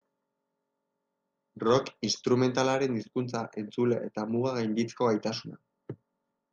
Rock instrumentalaren hizkuntza, entzule eta mugak gainditzeko gaitasuna.